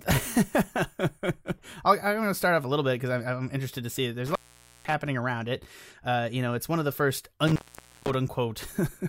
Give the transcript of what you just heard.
i am going to start off a little bit because I'm, I'm, interested to see it. There's happening around it. Uh, you know, it's one of the first unquote,